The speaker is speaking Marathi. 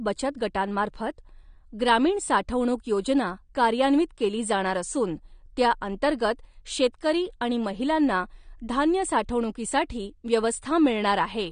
बचत गटांमार्फत ग्रामीण साठवणूक योजना कार्यान्वित केली जाणार असून त्या अंतर्गत शेतकरी आणि महिलांना धान्य साठवणुकीसाठी व्यवस्था मिळणार आहे.